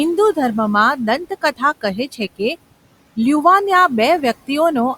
હિંદુ ધર્મમાં, દંતકથા કહે છે કે લ્યુવાનિયા બે વ્યક્તિઓનો